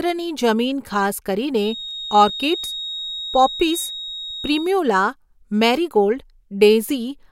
જમીન ખાસ કરીને orchids, poppies, primula, marigold, daisy